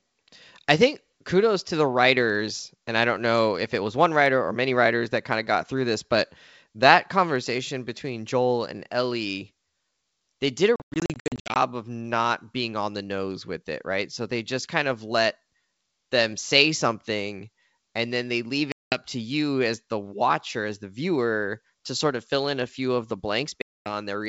I think kudos to the writers, and I don't know if it was one writer or many writers that kind of got through this, but that conversation between Joel and Ellie, they did a really good job of not being on the nose with it, right? So they just kind of let them say something and then they leave up to you as the watcher, as the viewer, to sort of fill in a few of the blanks based on their